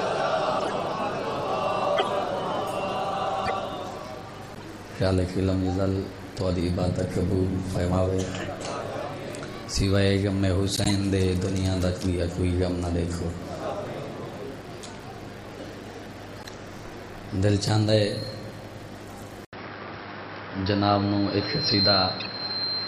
خیال کی لم یزل تو علی بات قبول فرماوے سیوائے غم میں حسین دے دنیا دا کیا کوئی غم نہ دیکھو دل چاہتا ہے جناب نو ایک سیدھا